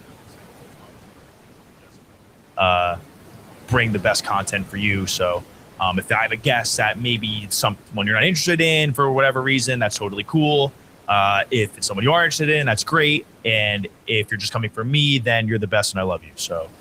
uh, bring the best content for you. So um, if I have a guest that maybe it's someone you're not interested in for whatever reason, that's totally cool. Uh, if it's someone you are interested in, that's great. And if you're just coming for me, then you're the best and I love you. So